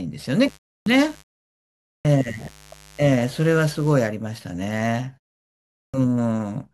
いんですよね、きっね。え、ええ、それはすごいありましたね。ん、